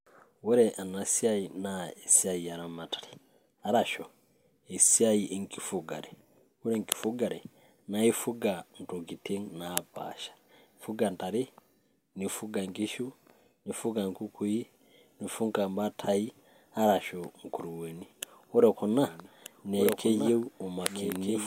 ore ena siai naa esiai eramatare arashu esiai enkifugare ore enkifugare naa ifuga ntokitin napaasha ifuga intare, nifuga inkishu, nifuga inkukui, nifunga imbatai arashu inkurueni ore kuna nekeyieu umakinifu